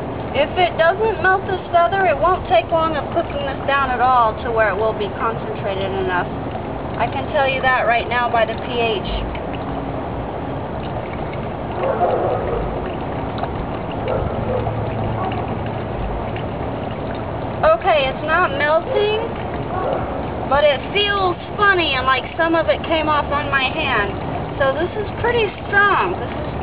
If it doesn't melt this feather, it won't take long of cooking this down at all to where it will be concentrated enough. I can tell you that right now by the pH. Okay, it's not melting, but it feels funny and like some of it came off on my hand. So this is pretty strong. This is